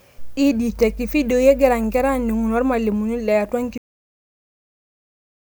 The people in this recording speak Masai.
Ed Tech: ifidioi egira nkera aning'uno ormalimuni leatua nkishu.